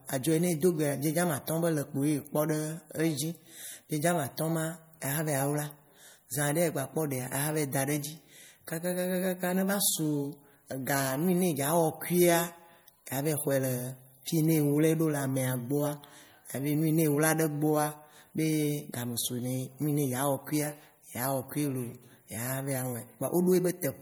adzɔ yi ne edo egbea, biedze amatɔ̃ ye ekpɔ ɖe edzi. Biedze amatɔ̃ ma axa va yi awla, zã ɖe egba kpɔ ɖe kpoa, axa va yi da ɖe dzi kaka kaka kaka ne eva su ega, nu yi ne edza wɔ kuia, yea va yi xɔɛ le fi yi ne ewlɛ ɖo le amea gbɔa, abe nu yi ne yi wla ɖe egbɔa, be game su ne, ne nuyi ya wɔ kuia, ya wɔ kui looo, ya be ya wɔɛ. Kpoa wo ɖo yebe teƒe